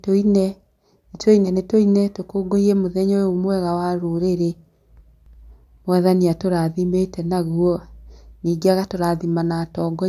tũine nĩ tũine, tũkũngũiye mũthenya ũyũ mwega wa rũrĩrĩ, Mwathani atũrathimĩte naguo, ningĩ agatũrathima na atongoria